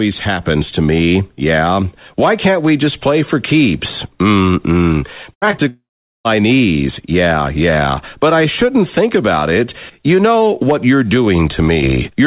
happens to me, yeah. Why can't we just play for keeps? Mm-mm. Practically my knees, yeah, yeah. But I shouldn't think about it. You know what you're doing to me. You're